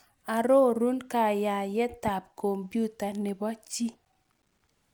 Arorun kaayaayetap kompyuta ne po chii